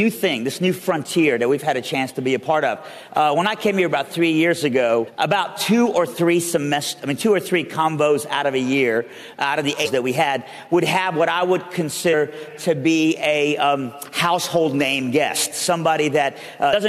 thing, this new frontier that we've had a chance to be a part of. Uh, when I came here about three years ago, about two or three semest I mean, two or three convos out of a year, out of the that we had, would have what I would consider to be a um, household name guest, somebody that uh, doesn't